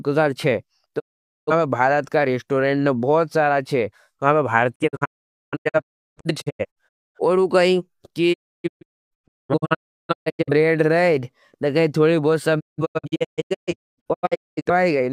छे। तो वहाँ पर भारत का रेस्टोरेंट बहुत सारा छे। भारतीय खानों बहुत ज़्यादा प्रसिद्ध छे, वहाँ गुहाना में चो ब्रेड ,ने थोड़ी बहुत सब्ज़ी वब्जी आयी गई तो आयी